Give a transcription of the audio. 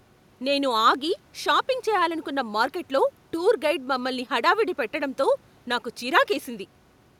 నేను ఆగి, షాపింగ్ చేయాలనుకున్న మార్కెట్లో టూర్ గైడ్ మమ్మల్ని హడావిడి పెట్టడంతో నాకు చిరాకేసింది.